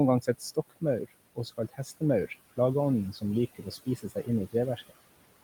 gang sett stokkmaur, også kalt hestemaur, plageånden som liker å spise seg inn i treverket?